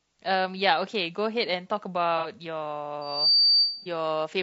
um ya okay go ahead and talk about your your